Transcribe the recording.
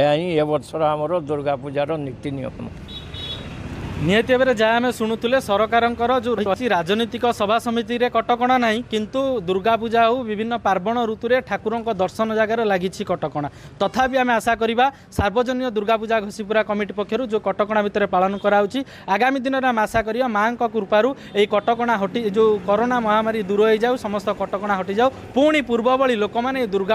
ଏହା ହିଁ ଏ ବର୍ଷର ଆମର ଦୁର୍ଗା ପୂଜାର ନୀତି ନିୟମ ନିହାତି ଭାବରେ ଯାହା ଆମେ ଶୁଣୁଥିଲେ ସରକାରଙ୍କର ଯେଉଁ ରହିଛି ରାଜନୈତିକ ସଭା ସମିତିରେ କଟକଣା ନାହିଁ କିନ୍ତୁ ଦୁର୍ଗାପୂଜା ହେଉ ବିଭିନ୍ନ ପାର୍ବଣ ଋତୁରେ ଠାକୁରଙ୍କ ଦର୍ଶନ ଜାଗାରେ ଲାଗିଛି କଟକଣା ତଥାପି ଆମେ ଆଶା କରିବା ସାର୍ବଜନୀନ ଦୁର୍ଗାପୂଜା ଘୋଷିପୁରା କମିଟି ପକ୍ଷରୁ ଯେଉଁ କଟକଣା ଭିତରେ ପାଳନ କରାହେଉଛି ଆଗାମୀ ଦିନରେ ଆମେ ଆଶା କରିବା ମାଆଙ୍କ କୃପାରୁ ଏହି କଟକଣା ହଟି ଯେଉଁ କରୋନା ମହାମାରୀ ଦୂର ହୋଇଯାଉ ସମସ୍ତ କଟକଣା ହଟିଯାଉ ପୁଣି ପୂର୍ବଭଳି ଲୋକମାନେ ଏହି